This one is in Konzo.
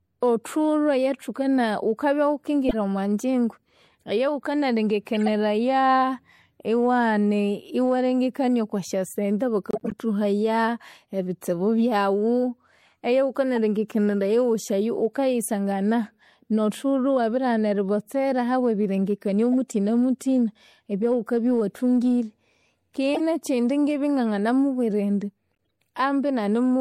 Othulhu eyathukana ghukabya ghukingira omwanjingu, eyaghukanalengekaniraya, iwalengekania okwasyasente abakakuthuhaya, ebitsibu byaghu, eyakanalengekniraya eghosi eyu, ghukayisangana nothulhu iwabirighana erighotsera ahabwa ebirengakanio muthinamuthina ebyawathungire. Keghe nekyindi ingibya inganginamubwira indi ambi inanimulya